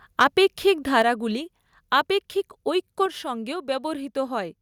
আপেক্ষিক ধারাগুলি আপেক্ষিক ঐক্যর সঙ্গেও ব্যবহৃত হয়।